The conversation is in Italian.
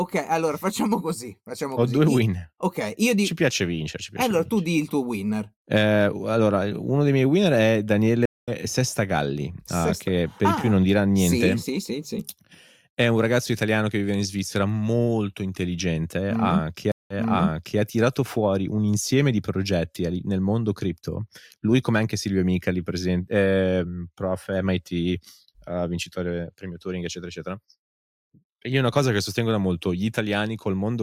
Ok, allora facciamo così. Facciamo Ho così. due win. Ok, io dico. Ci piace vincere. Ci piace allora vincere. tu di il tuo winner. Eh, allora, uno dei miei winner è Daniele Sestagalli, ah, Sesta... ah, che per ah, più non dirà niente. Sì, sì, sì, sì. È un ragazzo italiano che vive in Svizzera molto intelligente, mm. ah, che ha tirato fuori un insieme di progetti nel mondo cripto. Lui, come anche Silvio Micali, eh, prof MIT, uh, vincitore premio Turing, eccetera, eccetera. E io una cosa che sostengo da molto, gli italiani col mondo